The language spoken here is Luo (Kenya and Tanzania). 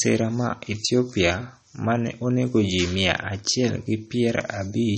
masira ma Ethiopia ma ne onego ji mia achiel gi pier abich